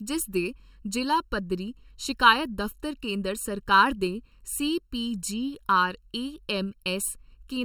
ਜਿਸ ਦੇ ਜ਼ਿਲ੍ਹਾ ਪੱਧਰੀ ਸ਼ਿਕਾਇਤ ਦਫ਼ਤਰ ਕੇਂਦਰ ਸਰਕਾਰ ਦੇ ਸੀਪੀਜੀਆਰਏਐੱਮਐੱਸ